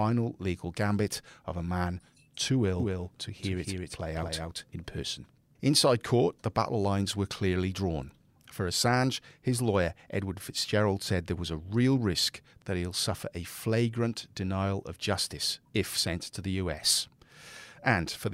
final legal gambit of a man too ill to hear it play out in person. Inside court, the battle lines were clearly drawn. For Assange, his lawyer, Edward Fitzgerald, said there was a real risk that he'll suffer a flagrant denial of justice if sent to the US. And for the